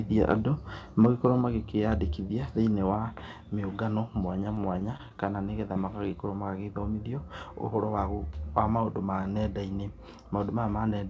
andũ, makĩyandĩkithie thĩinĩ wa mĩũngano mwanya mwanya. Kana nĩ getha magagĩkorwo magĩthomithio ũhoro wa gũ wa maũndũ ma nenda-inĩ. Maũndũ maya ma